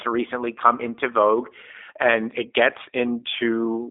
recently come into vogue, and it gets into